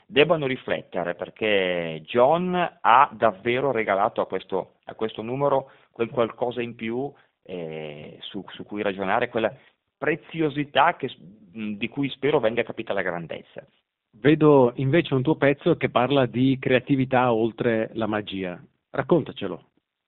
debbano riflettere perché John ha davvero regalato a questo, a questo numero quel qualcosa in più eh, su, su, cui ragionare, quella preziosità che, di cui spero venga capita la grandezza. Vedo invece un tuo pezzo che parla di creatività oltre la magia. Raccontacelo.